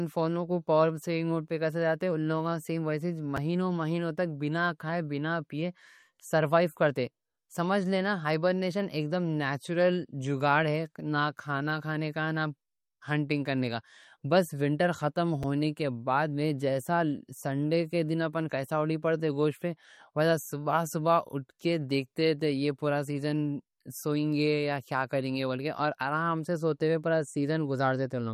ان لوگاں۔ سمجھ لینا ہائبرنیشن ایک دم نیچرل جگاڑ ہے، نہ کھانا کھانے کا نہ ہنٹنگ کرنے کا۔ بس ونٹر ختم ہونے کے بعد میں جیسا سنڈے کے دن اپن کیسا ہوری پڑتے گوشت پہ۔ ویسا صبح صبح اٹھ کے دیکھتے تھے یہ پورا سیزن سوئیں گے یا کیا کریں گے، بلکہ اور آرام سے سوتے سیزن گزار دیتے